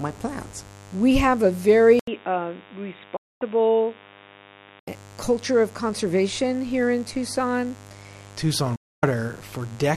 my plants. We have a very uh, responsible eh, culture of conservation here in Tucson. Tucson Water, for